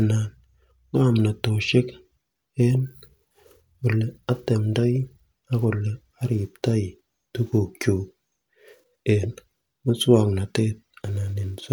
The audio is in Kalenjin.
anan ngomnotoshek en ole atemndoi ak ole oriptoi tugukyuk en muswoknotet anan en